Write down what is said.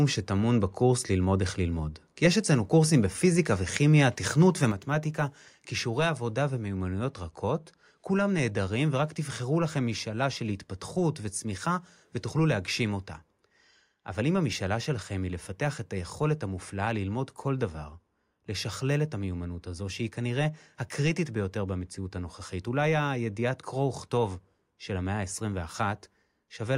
שטמון בקורס ללמוד איך ללמוד. כי יש אצלנו קורסים בפיזיקה וכימיה, תכנות ומתמטיקה, כישורי עבודה ומיומנויות רכות, כולם נהדרים ורק תבחרו לכם משאלה של התפתחות וצמיחה ותוכלו להגשים אותה. אבל אם המשאלה שלכם היא לפתח את היכולת המופלאה ללמוד כל דבר, לשכלל את המיומנות הזו, שהיא כנראה הקריטית ביותר במציאות הנוכחית, אולי הידיעת קרוא וכתוב של המאה ה-21, שווה